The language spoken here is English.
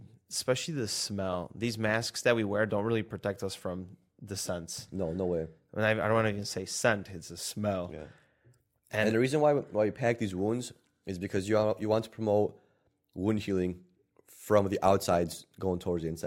especially the smell. These masks that we wear don't really protect us from the scents. No, no way. And I, I don't want to even say scent; it's a smell. Yeah. And, and the reason why why we pack these wounds is because you are, you want to promote wound healing from the outsides going towards the inside.